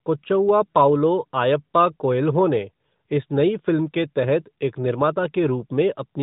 कोच्चउआ Paulo आयप्पा Coelho ने इस नई फ़िल्म के तहत एक निर्माता के रूप में अपनी